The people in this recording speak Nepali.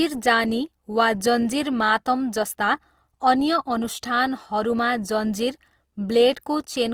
जानी वा जन्जिर मातम जस्ता अन्य अनुष्ठानहरूमा जन्जिर, ब्लेडको चेनको